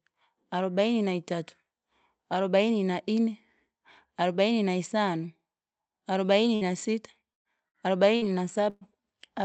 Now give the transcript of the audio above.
arubaini na itatu, arubaini na ine, arubaini na isano, arubaini na sita, arubaini na saba,